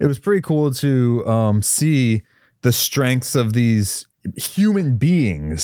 it was pretty cool to, um, see the strengths of these human beings